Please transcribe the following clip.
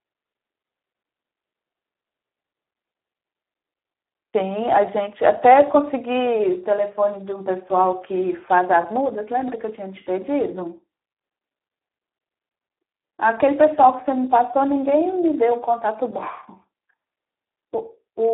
tem a gente até consegui o telefone de um pessoal que faz as mudas, lembra que eu tinha te pedido? Aquele pessoal que você me passou, ninguém me deu um contato bom. O,